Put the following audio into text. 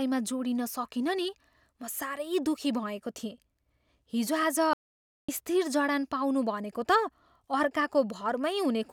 जोडिन सकिनँ नि, म साह्रै दुःखी भएको थिएँ। हिजोआज, स्थिर जडान पाउनु भनेको त अर्काको भरमै हुने